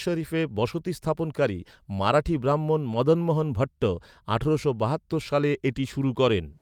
শরিফে বসতি স্থাপনকারী, মারাঠি ব্রাহ্মণ মদন মোহন ভট্ট, আঠারোশো বাহাত্তর সালে এটি শুরু করেন।